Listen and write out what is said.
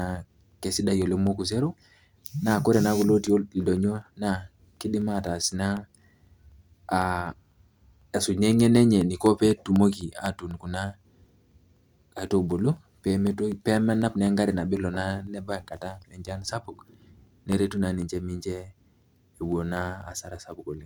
na koree na kulo otii oldonyio na nkaitubulu pemenap naa nkaitubulu.